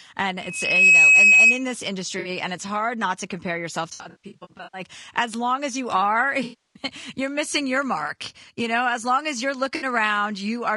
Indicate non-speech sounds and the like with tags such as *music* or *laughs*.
And it's, eh, you know, and, and in this industry, and it's hard not to compare yourself to other people, but like as long as you are, *laughs* you're missing your mark. You know, as long as you're looking around, you are